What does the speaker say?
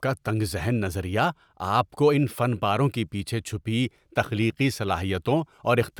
کا تنگ ذہن نظریہ آپ کو ان فن پاروں کے پیچھے چھپی تخلیقی صلاحیتوں اور اختراع